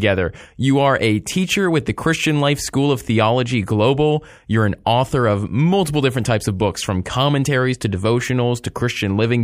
together. You are a teacher with the Christian Life School of Theology Global. You're an author of multiple different types of books, from commentaries to devotionals to Christian living